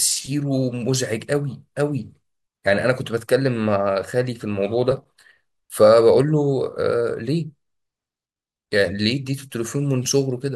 تأثيره مزعج قوي قوي يعني انا كنت بتكلم مع خالي في الموضوع ده فبقول له آه ليه يعني ليه اديته التليفون من صغره كده